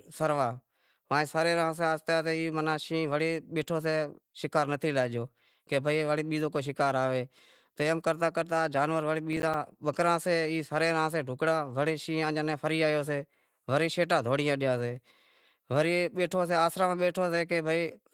سروا، سرے رہیا سے آہستے آہستے ماناں شینہں ورے بیٹھو سے شکار نتھی لاگیو، کہ بھئی بیزو کو شکار آوے، تے میں کرتا کرتا جانور وڑے بیزا سرے رہیا سیں ڈھکڑاں شینہں جڈاں فری آیو سے، وری شیٹا دہوڑیا سئے۔ ورے آسراں ماہ بیٹھو سے کہ بھئی کہ